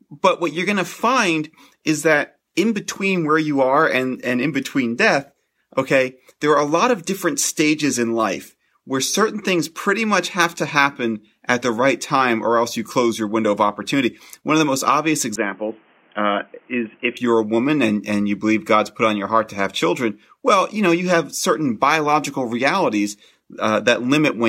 But what you're going to find is that in between where you are and, and in between death, okay, there are a lot of different stages in life where certain things pretty much have to happen at the right time or else you close your window of opportunity. One of the most obvious examples uh, is if you're a woman and, and you believe God's put on your heart to have children, well, you know, you have certain biological realities uh, that limit when